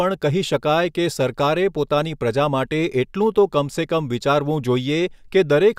પણ કહી શકાય કે સરકારે પોતાની પ્રજા માટે એટલું તો કમ સે કમ વિચારવું જોઈએ કે દરેક